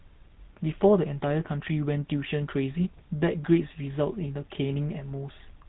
before the entire country went tuition crazy bad grades resulted in a caning at most